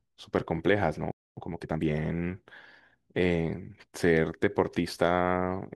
súper complejas, ¿no? Como que también eh, ser deportista